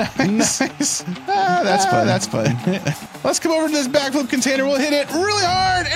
nice. Ah, that's fun. Let's come over to this backflip container. We'll hit it really hard and